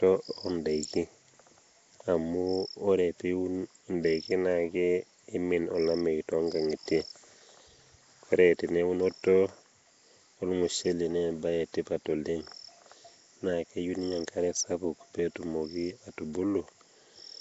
oodaiki amu ore pee iun idaiki naa kimin olameyu too nkangitie, ore tene eunoto ormushele naa ebae etipat oleng naa keyieu ninye enkare sapuk pee etumoki atubulu